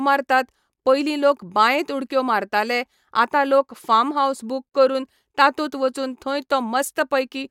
मारतात पयलीं लोक बायेंत उडक्यो मारताले आतां लोक फार्म हावस बूक करून तातूंत वचून थंय तो मस्त पैकी